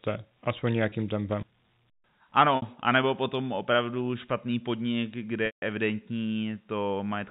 roste, aspoň nějakým tempem. Ano, anebo potom opravdu špatný podnik, kde evidentní to majetkové